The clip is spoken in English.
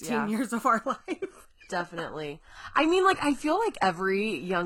18 yeah. years of our life. Definitely. I mean, like, I feel like every